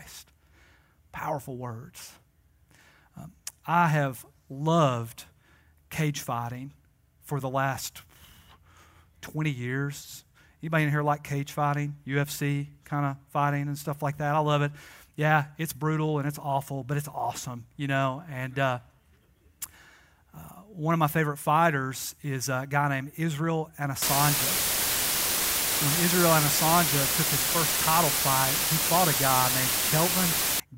Powerful words. Um, I have loved cage fighting for the last 20 years. Anybody in here like cage fighting, UFC kind of fighting and stuff like that? I love it. Yeah, it's brutal and it's awful, but it's awesome, you know. And uh, one of my favorite fighters is a guy named Israel Adesanya. And when Israel Adesanya took his first title fight, he fought a guy named Kelvin